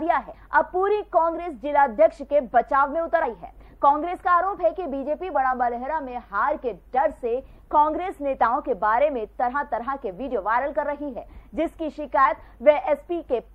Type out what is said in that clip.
दिया है अब पूरी कांग्रेस जिलाध्यक्ष के बचाव में उतर आई है कांग्रेस का आरोप है कि बीजेपी बड़ा बलहरा में हार के डर से कांग्रेस नेताओं के बारे में तरह तरह के वीडियो वायरल कर रही है जिसकी शिकायत वे एसपी के